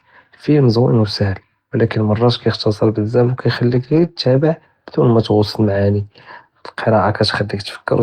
אלפילם זויין וסאהל ולקין מראת כייחתסר בזאף כיחליק ג'יר מתאבה בדון מא תגע'וס פי אלמעאני. אלקריאה כתחליק תפקר